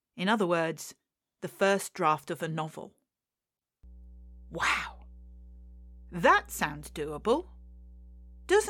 In other words, the first draft of a novel. Wow! That sounds doable, doesn't